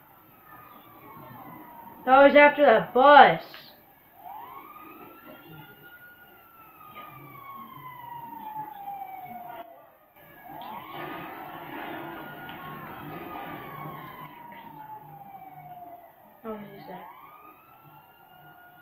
That was after that bus. Oh, he's dead.